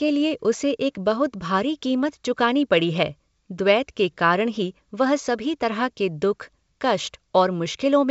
लिए उसे एक बहुत भारी कीमत चुकानी पड़ी है। द्वैत के कारण ही वह सभी तरह के दुःख, कष्ट और मुश्किलों